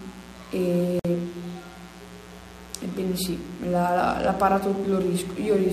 e... Ebbene sì, l'ha, l'ha parato Ioris.